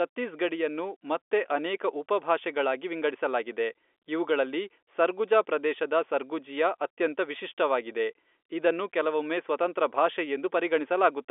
ಛತ್ತೀಸ್ಗಢಿಯನ್ನು ಮತ್ತೆ ಅನೇಕ ಉಪಭಾಷೆಗಳಾಗಿ ವಿಂಗಡಿಸಲಾಗಿದೆ, ಇವುಗಳಲ್ಲಿ ಸರ್ಗುಜಾ ಪ್ರದೇಶದ ಸರ್ಗುಜಿಯಾ ಅತ್ಯಂತ ವಿಶಿಷ್ಟವಾಗಿದೆ, ಇದನ್ನು ಕೆಲವೊಮ್ಮೆ ಸ್ವತಂತ್ರ ಭಾಷೆಯೆಂದು ಪರಿಗಣಿಸಲಾಗುತ್ತದೆ.